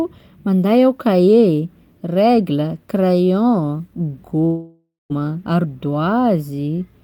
manday aho kahie, regle, crayon, gôma, ardoazy,